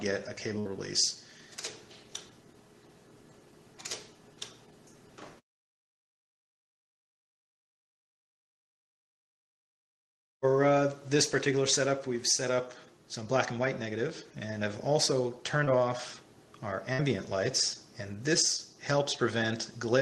get a cable release. For uh, this particular setup, we've set up some black and white negative, and I've also turned off our ambient lights, and this helps prevent